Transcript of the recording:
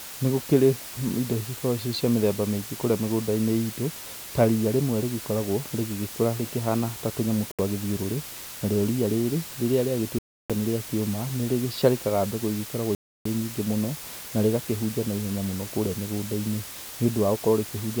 Nĩ gũkĩrĩ indo igĩkoragwo cirĩ cia mĩthemba mĩingĩ kũrĩa mĩgũnda-inĩ itũ, ta ria rĩmwe rĩkoragwo rĩgĩkũra rĩkĩhana ta tũnyamũ twa gĩthĩũrũrĩ, na rĩo ria rĩrĩa rĩagĩtuĩka nĩ rĩakĩũma nĩrĩgĩcarĩkaga mbegũ igĩkorwa irĩ nyingĩ mũno, na rĩgakĩhunja na ihenya mũno kũrĩa mĩgũnda-inĩ, nĩ ũndũ wa gũkorwo rĩkĩhunja